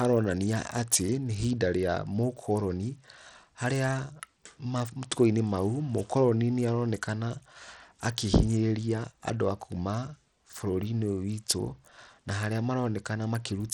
haronania atĩ nĩ ihinda rĩa mūkoroni , harĩa matukūinĩ mau mūkoroni nĩaronekana akĩhinyĩrĩria andū a kuuma būrūri-inĩ ūyū witū na harĩa maronekana makĩrutĩra